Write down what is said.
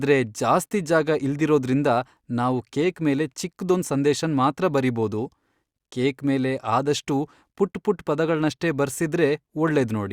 ಆದ್ರೆ ಜಾಸ್ತಿ ಜಾಗ ಇಲ್ದಿರೋದ್ರಿಂದ, ನಾವು ಕೇಕ್ ಮೇಲೆ ಚಿಕ್ದೊಂದ್ ಸಂದೇಶನ್ ಮಾತ್ರ ಬರೀಬೋದು. ಕೇಕ್ ಮೇಲೆ ಆದಷ್ಟೂ ಪುಟ್ಪುಟ್ ಪದಗಳ್ನಷ್ಟೇ ಬರ್ಸಿದ್ರೆ ಒಳ್ಳೇದು ನೋಡಿ.